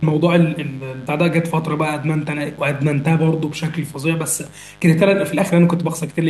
للموضوع ال- ال- بتاع ده جت فتره بقى ادمنت انا وادمنتها برضه بشكل فظيع بس كرهتها في الاخر انا كنت بخسر كتير